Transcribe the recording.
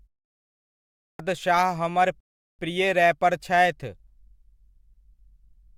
बादशाह हमर प्रिय रैपर छथि।